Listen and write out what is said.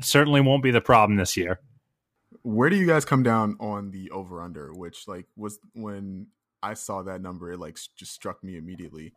certainly won't be the problem this year. Where do you guys come down on the over under, which like was when I saw that number, it like just struck me immediately.